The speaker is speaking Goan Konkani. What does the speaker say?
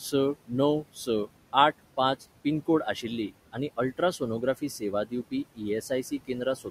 स णव स आठ पांच पिनकोड आशिल्लीं आनी अल्ट्रासोनोग्राफी सेवा दिवपी ई.एस.आय.सी. केंद्रां